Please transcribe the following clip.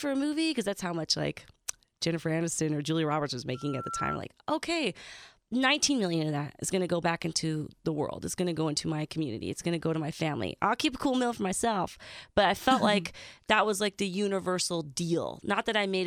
for a movie because that's how much like Jennifer Aniston or Julia Roberts was making at the time. Like, okay, 19 million of that is going to go back into the world. It's going to go into my community. It's going to go to my family. I'll keep a cool meal for myself. But I felt mm-hmm. like that was like the universal deal. Not that I made